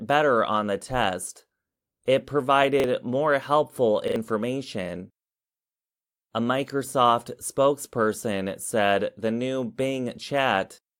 better on the test. It provided more helpful information. A Microsoft spokesperson said the new Bing Chat,